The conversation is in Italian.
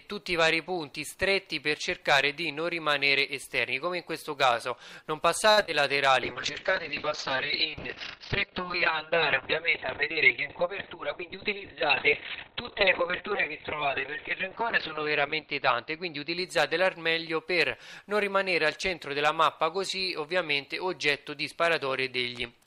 tutti i vari punti stretti per cercare di non rimanere esterni come in questo caso non passate laterali ma cercate di passare in strettoia andare ovviamente a vedere chi è in copertura quindi utilizzate tutte le coperture che trovate perché su Encore sono veramente tante quindi utilizzatela al meglio per non rimanere al centro della mappa così ovviamente oggetto di sparatorie degli